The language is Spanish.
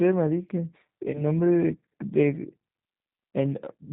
ser, marica. El nombre de... de- el- Vea,